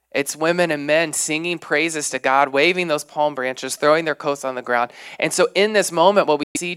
It's women and men singing praises to God, waving those palm branches, throwing their coats on the ground. And so, in this moment, what we see